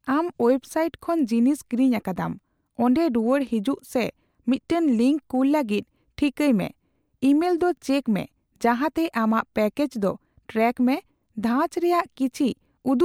ᱟᱢ ᱳᱭᱮᱵᱥᱟᱭᱤᱴ ᱠᱷᱚᱱ ᱡᱤᱱᱤᱥ ᱠᱤᱨᱤᱧ ᱟᱠᱟᱫᱟᱢ, ᱚᱸᱰᱮ ᱨᱩᱣᱟᱹᱲ ᱦᱮᱡᱩᱜ ᱥᱮ ᱢᱤᱫᱴᱟᱝ ᱞᱤᱝᱠ ᱠᱩᱞ ᱞᱟᱹᱜᱤᱫ ᱴᱷᱤᱠᱟᱹᱭᱢᱮ ᱤᱢᱮᱞᱫᱚ ᱪᱮᱠ ᱢᱮ ᱡᱟᱦᱟᱸᱛᱮ ᱟᱢᱟᱜ ᱯᱮᱠᱮᱡ ᱫᱚ ᱴᱨᱮᱠ ᱢᱮ ᱫᱷᱟᱸᱪ ᱨᱮᱭᱟᱜ ᱠᱤᱪᱷᱤ